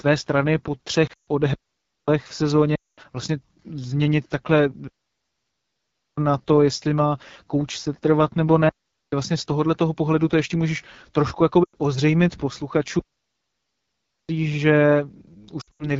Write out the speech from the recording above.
tvé strany po třech odehraných kolech v sezóně vlastně změnit takhle, na to, jestli má kouč se trvat nebo ne, vlastně z tohohle toho pohledu to ještě můžeš trošku jakoby ozřejmit posluchačům, myslíš, že už tam